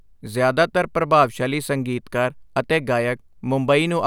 ਜ਼ਿਆਦਾਤਰ ਪ੍ਰਭਾਵਸ਼ਾਲੀ ਸੰਗੀਤਕਾਰ ਅਤੇ ਗਾਇਕ ਮੁੰਬਈ ਨੂੰ